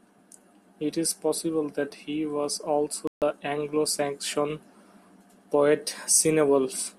It is possible that he was also the Anglo-Saxon poet Cynewulf.